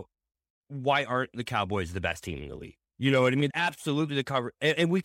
why aren't the Cowboys the best team in the league? You know what I mean? absolutely the cover. And, and, we